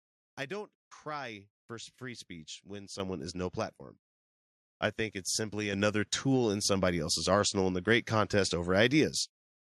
I don't cry for free speech when someone is no platform. I think it's simply another tool in somebody else's arsenal in the great contest over ideas.